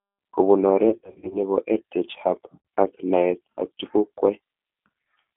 Kopun oret ag'e nepo EdTech Hub ak naet ak tuguk kwai